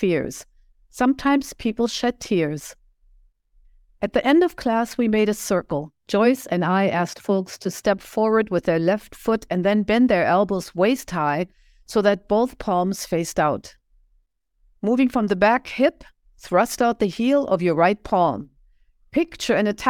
fears. Sometimes people shed tears. At the end of class, we made a circle. Joyce and I asked folks to step forward with their left foot and then bend their elbows waist high so that both palms faced out. Moving from the back hip, thrust out the heel of your right palm. Picture an